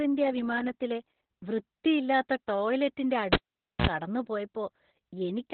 India വിമാനത്തിലെ വൃത്തിയില്ലാത്ത ടോയ്‌ലറ്റിന്‍റെ കടന്നുപോയപ്പോ എനിക്ക്